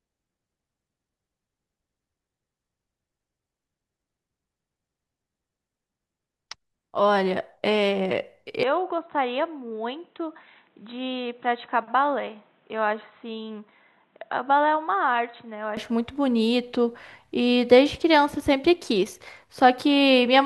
Olha, é, eu gostaria muito de praticar balé. Eu acho assim. A balé é uma arte, né? Eu acho muito bonito e desde criança eu sempre quis. Só que minha